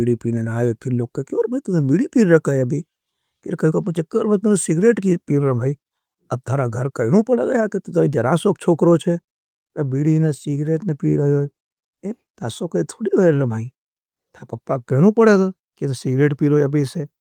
तो ये जराशोक चोकरों चे। कि बीडी ने, सिगरेट ने पी रहे, ये ताशोक ये थूड़ी थोड़ी नहीं है नहीं भाई, ताई पपा कहनूँ पड़े थो, कि तो सिगरेट पी रहे अभी से।